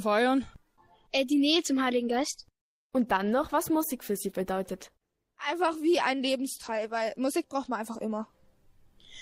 Feiern. Äh, die Nähe zum Heiligen Geist. Und dann noch, was Musik für sie bedeutet. Einfach wie ein Lebensteil, weil Musik braucht man einfach immer.